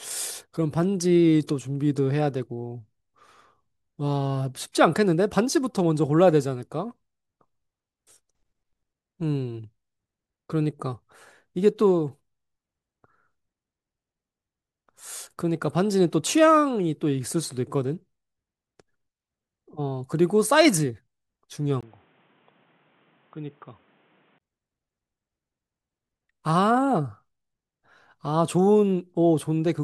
그럼 반지 또 준비도 해야 되고. 와, 쉽지 않겠는데? 반지부터 먼저 골라야 되지 않을까? 음, 그러니까. 이게 또, 그러니까 반지는 또 취향이 또 있을 수도 있거든. 어, 그리고 사이즈. 중요한 거. 그러니까. 아, 아, 좋은, 오, 좋은데